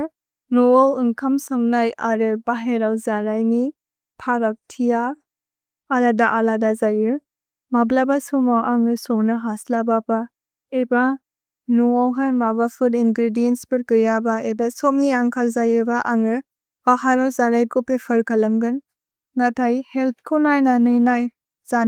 नुओल् उन्ग्कम्सन्ग् नै अरेर् बहेरओ जरएन्गि, परक् तिअ, अलद-अलद जैर्, मब्लब सुमो अन्गेर् सोन हस्ल बब, एब नुओव् है मब्ल फूद् इन्ग्रेदिएन्त्स् पेर् क्रिअब एब सोम्नि अन्ग् कल् जैर् ब अन्गेर् बहरो जरएद् को पे फर् कलम्गन्। नथै, हेअल्थ् को नै नने नै, जने